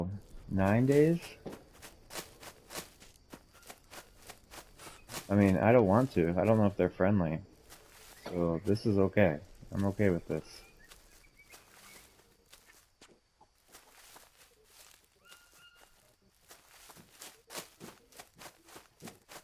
Nine days? I mean, I don't want to. I don't know if they're friendly. So this is okay. I'm okay with this.